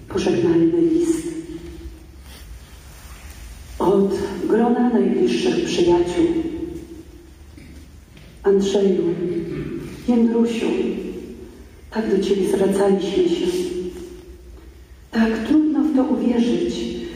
pożegnalny list. Od grona najbliższych przyjaciół. Andrzeju, Jędrusiu, tak do Ciebie zwracaliśmy się. Tak trudno w to uwierzyć,